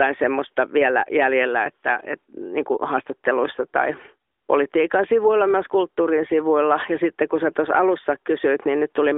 semmoista vielä jäljellä, että, että niin kuin haastatteluissa tai politiikan sivuilla, myös kulttuurin sivuilla. Ja sitten kun sä tuossa alussa kysyit, niin nyt tuli